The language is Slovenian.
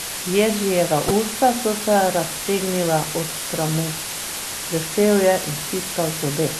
Jeržijeva usta so se raztegnila od sramu, drhtel je in stiskal zobe.